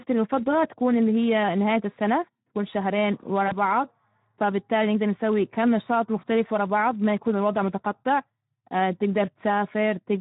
المفضلة تكون اللي هي نهاية السنة تكون شهرين ورا بعض، فبالتالي نجدر نسوي كم نشاط مختلف ورا بعض، ما يكون الوضع متقطع، تجدر تسافر